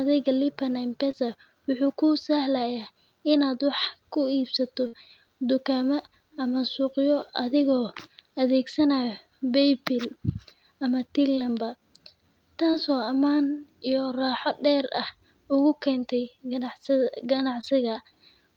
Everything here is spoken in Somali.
adeega Lipa na M-Pesa wuxuu kuu sahlayaa inaad wax ku iibsato dukaamo ama suuqyo adigoo adeegsanaya Paybill ama Till number, taasoo ammaan iyo raaxo dheeraad ah u keenta ganacsiga.